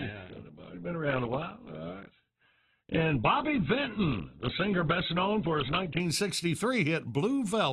yeah. yeah. He's been around a while. All right. And Bobby Vinton, the singer best known for his 1963 hit Blue Velvet,